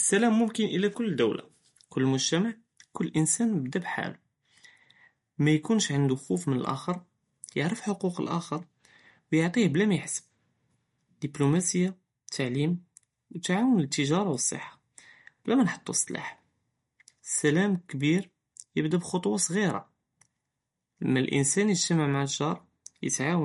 א-סלאם מומכן א-לה קול דולה, קול מוג'תמע, קול אינסאן יבדא כחאלו, מא יכונש ענדו כופ מן האחר, יערף חוקים דיאל האחר, ו יעטיה בלא מא יתחסב, דיפלומאסיה, תעלים, ו תעאונ אלתיג'ארה ו אססחה, בלא מא נהטו אססלאח, סלאם כביר יבדא בכותבה ס'עירה, מן אלאנסן יג'תמע מע אלגאר, יתעאונ,